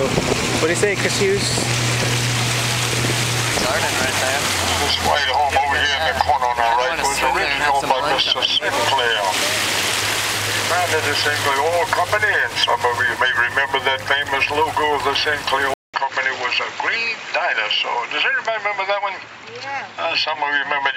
What do you say, Chris Hughes? right there. This way, home over here in the corner on our right was originally owned by Mr. Sinclair under the Sinclair Oil Company, and some of you may remember that famous logo of the Sinclair Oil Company was a green dinosaur. Does anybody remember that one? Yeah. Uh, some of you remember